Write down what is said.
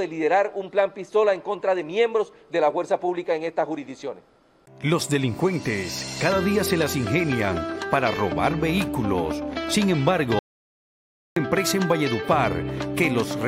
de liderar un plan pistola en contra de miembros de la fuerza pública en estas jurisdicciones. Los delincuentes cada día se las ingenian para robar vehículos. Sin embargo, empresa en Valledupar que los